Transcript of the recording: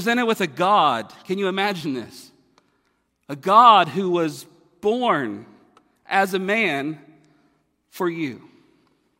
presented with a God. Can you imagine this? A God who was born as a man for you.